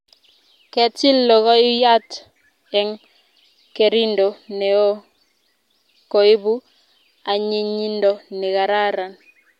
Ketil logoiyat eng kerindo ne o koipu anyinyindo ne kararan